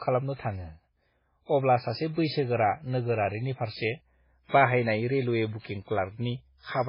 खालामनो थाङो अब्ला सासे बैसोगोरा नोगोरारिनि फारसे बाहायनाय रेलवे बुकिं क्लार्कनि खाब्रां